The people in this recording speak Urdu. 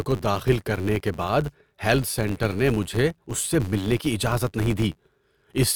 کو داخل کرنے کے بعد ہیلتھ سینٹر نے مجھے اس سے ملنے کی اجازت نہیں دی۔ اس